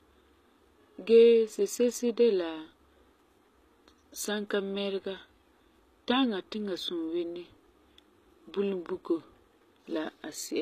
Gee, sise'esi de la; sankamɛrega, ta'aŋa tiŋa sunwene, bulinbuko la asi'a.